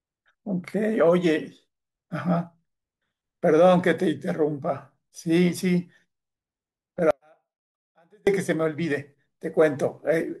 ok, oye, ajá, perdón que te interrumpa. Sí, sí. Pero de que se me olvide, te cuento, eh,